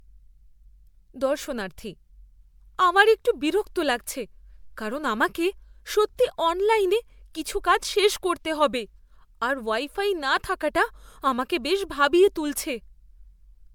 দর্শনার্থী "আমার একটু বিরক্ত লাগছে কারণ আমাকে সত্যিই অনলাইনে কিছু কাজ শেষ করতে হবে, আর ওয়াই ফাই না থাকাটা আমাকে বেশ ভাবিয়ে তুলছে।"